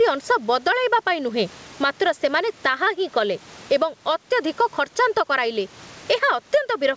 ଅଂଶ ବଦଳାଇବା ପାଇଁ ନୁହେଁ, ମାତ୍ର ସେମାନେ ତାହା ହିଁ କଲେ ଏବଂ ଅତ୍ୟଧିକ ଖର୍ଚ୍ଚାନ୍ତ କରାଇଲେ! ଏହା ଅତ୍ୟନ୍ତ